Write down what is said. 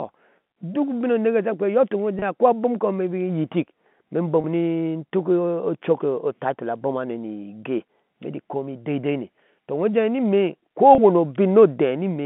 duk ubino neke sa kweya iyotuk ujeh akwai abom kom biki iyitik, imee imbom ni tuk okoce o titteke ni geh komi daidaine, to ni imee kowane ubin noden ni imee